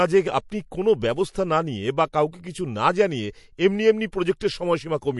যে আপনি কোনো ব্যবস্থা না নিয়ে বা কাউকে কিছু না জানিয়ে এমনি এমনি প্রজেক্টের সময়সীমা কমিয়ে